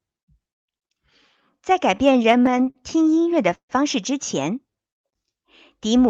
在改变人们听音乐的方式之前，迪